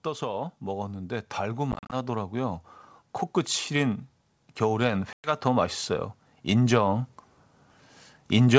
떠서 먹었는데 달고 맛나더라고요. 코끝 시린 겨울엔 회가 더 맛있어요. 인정. 인정?